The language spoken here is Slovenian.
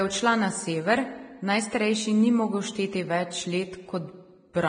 odšla na sever, najstarejši ni mogel šteti več let kot